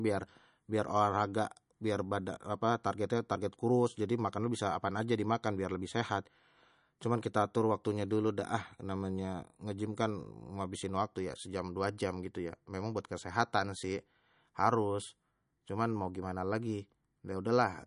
biar biar olahraga, biar badan apa target target kurus jadi makannya bisa apaan aje dimakan biar lebih sehat. Cuman kita atur waktunya dulu da ah namanya ngegymkan ngahabisin waktu ya sejam dua jam gitu ya, memang buat kesehatan sih harus cuman mau gimana lagi, ya udahlah